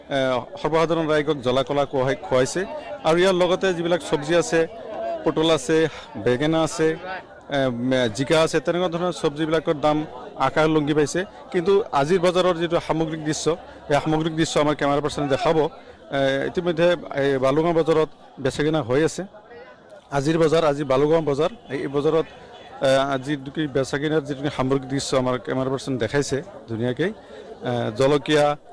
সৰ্বসাধাৰণ ৰাইজক জ্বলা কলা ৰায়গক খুৱাইছে আৰু ইয়াৰ লগতে যিবিলাক চব্জি আছে পটল আছে বেঙেনা আছে জিকা আছে তেনেকুৱা ধৰণৰ চব্জিবিলাকৰ দাম আকাৰ লুংগি পাইছে কিন্তু আজিৰ বজাৰৰ যিটো সামগ্ৰিক দৃশ্য সেই সামগ্ৰিক দৃশ্য আমাৰ কেমেৰা পাৰ্চনে দেখাব ইতিমধ্যে এই বালুগাঁও বজাৰত বেচা কিনা হৈ আছে আজিৰ বজাৰ আজি বালুগাঁও বজাৰ এই বজাৰত আজি কি বেচা কিনাৰ যিটো সামগ্ৰিক দৃশ্য আমাৰ কেমেৰা পাৰ্চন দেখাইছে ধুনীয়াকৈ জলকীয়া